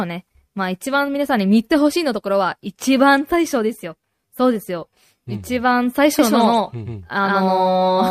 ね、まあ一番皆さんに見てほしいのところは、一番最初ですよ。そうですよ。一番最初の、うん、あの